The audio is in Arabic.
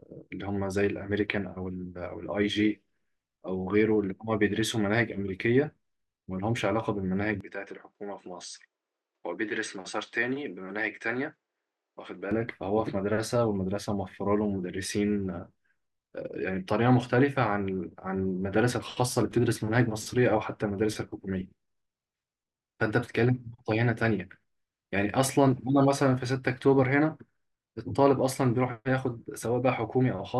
اللي هم زي الامريكان او ال او الاي جي او غيره اللي هم بيدرسوا مناهج امريكيه ما لهمش علاقه بالمناهج بتاعه الحكومه في مصر هو بيدرس مسار تاني بمناهج تانية واخد بالك فهو في مدرسة والمدرسة موفرة له مدرسين آه، يعني بطريقة مختلفة عن عن المدارس الخاصة اللي بتدرس مناهج مصرية أو حتى المدارس الحكومية فأنت بتتكلم في خطة هنا تانية يعني أصلا أنا مثلا في 6 أكتوبر هنا الطالب أصلا بيروح ياخد سواء بقى حكومي أو خاص